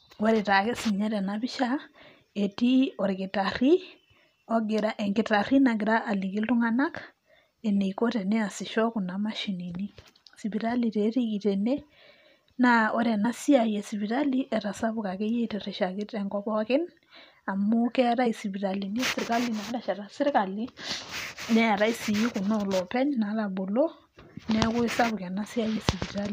Ore taa ke sininye tena pisha etii orkitari , enkitari nagira aliki iltunganak eneiko tenesisho kuna mashinini. Sipitali taa etiiki tene naa ore ena siai esipitali etasapuka akeyie aitirishaki tenkop pookin ,amu keetae isipitalini kuna natesheta sirkali neetae sii kuna oloopeny natabolo, niaku isapuk ena siai esipitali